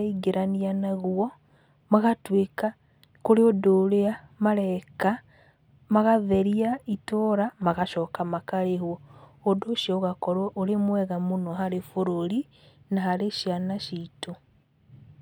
matireingĩrania naguo, magatuĩka kũrĩ ũndũ ũrĩa mareka, magatheria itũra magacoka makarĩhwo. Ũndũ ũcio ũgakorwo ũrĩ mwega harĩ bũrũri na harĩ ciana citũ.